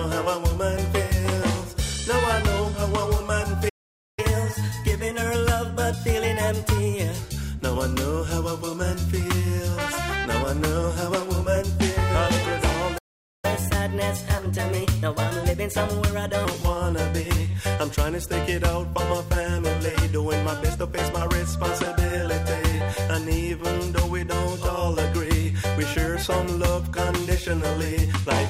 how a woman feels. Now I Now I'm living somewhere I don't wanna be. I'm trying to stick it out for my family, doing my best to face my responsibility. And even though we don't all agree, we share some love conditionally, like